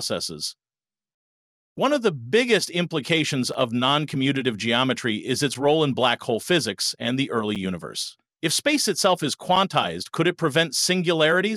processes. One of the biggest implications of non-commutative geometry is its role in black hole physics and the early universe. If space itself is quantized, could it prevent singularities?